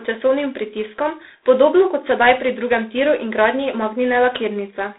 časovnim pritiskom, podobno kot sedaj pri drugem tiru in gradnji Magnine lakirnice.